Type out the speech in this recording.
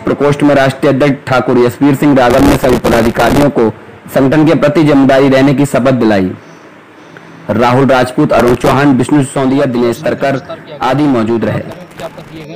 प्रकोष्ठ में राष्ट्रीय अध्यक्ष ठाकुर यशवीर सिंह राघव ने सभी पदाधिकारियों को संगठन के प्रति जिम्मेदारी रहने की शपथ दिलाई राहुल राजपूत अरुण चौहान विष्णु सिसोदिया दिनेश तरकर आदि मौजूद रहे